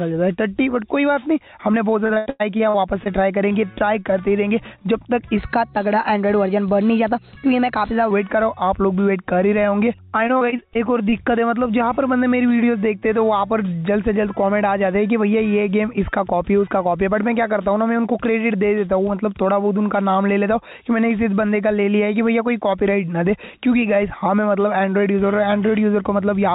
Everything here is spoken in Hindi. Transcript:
निकल जाता है टट्टी बट कोई बात नहीं हमने बहुत ज़्यादा ट्राई किया वापस से ट्राई करेंगे ट्राई करते ही रहेंगे जब तक इसका तगड़ा एंड्रॉयड वर्जन बन नहीं जाता क्योंकि मैं काफ़ी ज़्यादा वेट कर रहा हूँ आप लोग भी वेट कर ही रहे होंगे आई नो गाइज एक और दिक्कत है मतलब जहाँ पर बंदे मेरी वीडियो देखते हैं तो वहाँ पर जल्द से जल्द कॉमेंट आ जाते हैं कि भैया ये गेम इसका कॉपी है उसका कॉपी है बट मैं क्या करता हूँ ना मैं उनको क्रेडिट दे देता हूँ मतलब थोड़ा बहुत उनका नाम ले लेता हूँ कि मैंने इस इस बंदे का ले लिया है कि भैया कोई कॉपी ना दे क्योंकि गाइज हमें हाँ, मतलब एंड्रॉइड यूज़र और एंड्रॉइड यूज़र को मतलब यहाँ